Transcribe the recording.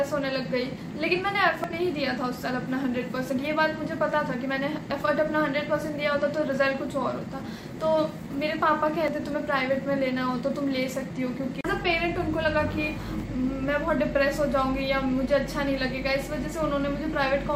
होने लग गई लेकिन मैंने एफ़र्ट नहीं दिया था उस साल अपना हंड्रेड परसेंट ये बात मुझे पता था कि मैंने एफ़र्ट अपना हंड्रेड परसेंट दिया होता तो रिज़ल्ट कुछ और होता तो मेरे पापा कह रहे थे तुम्हें प्राइवेट में लेना हो तो तुम ले सकती हो क्योंकि एज अ पेरेंट उनको लगा कि मैं बहुत डिप्रेस हो जाऊँगी या मुझे अच्छा नहीं लगेगा इस वजह से उन्होंने मुझे प्राइवेट का